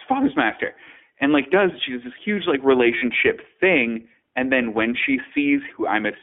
father's master. And like does she does this huge like relationship thing. And then when she sees who I'm